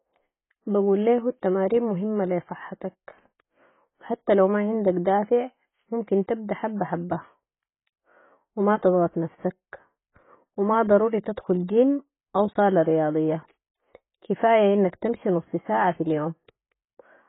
بقول ليهو التمارين مهمة لصحتك وحتي لو ماعندك دافع ممكن تبدا حبة حبة وما تضغط نفسك وماضروري تدخل جيم او صالة رياضية كفاية انك تمشي نص ساعة في اليوم